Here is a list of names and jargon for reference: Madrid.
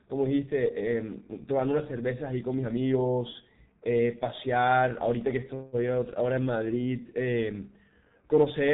como dijiste, eh, tomar unas cervezas ahí con mis amigos, eh, pasear. Ahorita que estoy ahora en Madrid, eh, conocer,